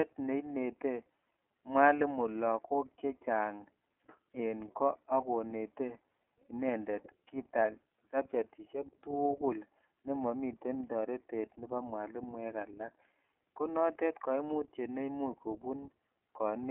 ne instead mwalimu lakok chechang en ko ak konete ak konetete inended subchetishek tugul ne momiten toretet nebo mwalinuek alak ko notet kaimutyet ne imuch